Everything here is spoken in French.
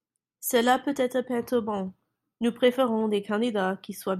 Cela peut être perturbant, nous préférons des candidats qui soient